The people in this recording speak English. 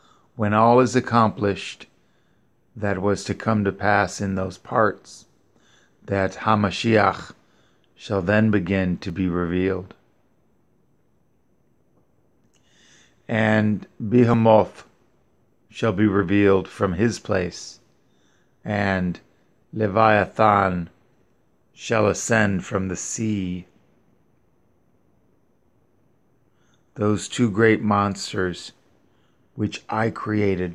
when all is accomplished that was to come to pass in those parts, that Hamashiach shall then begin to be revealed. And Behemoth shall be revealed from his place, and Leviathan shall ascend from the sea those two great monsters which I created